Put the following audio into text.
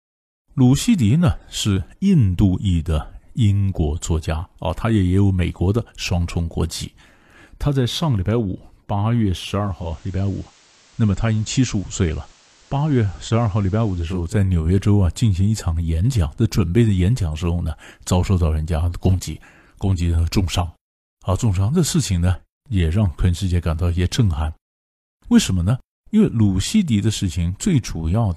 鲁西迪呢是印度裔的英国作家啊，他也也有美国的双重国籍。他在上个礼拜五，八月十二号礼拜五，那么他已经七十五岁了。八月十二号礼拜五的时候，在纽约州啊进行一场演讲，在准备的演讲时候呢，遭受到人家的攻击，攻击和重伤。啊，重伤的事情呢，也让全世界感到一些震撼。为什么呢？因为鲁西迪的事情，最主要